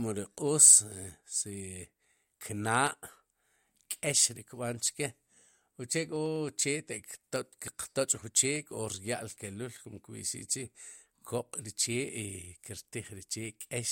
mu ri q'oos si knaa' k'ex ri kb'aan chke uche k'o chee te tok ttiq toch'ju chee k'o rya'l kelul kum kb'ixik k'chi' koq'ri chee, i kirtij ri chee k'ex